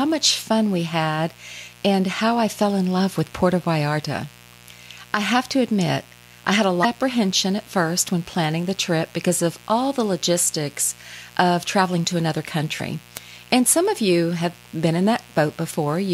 much fun we had and how I fell in love with Puerto Vallarta. I have to admit, I had a lot apprehension at first when planning the trip because of all the logistics of traveling to another country. And some of you have been in that boat before. You've